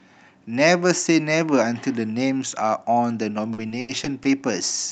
never say never until the names are on the nomination papers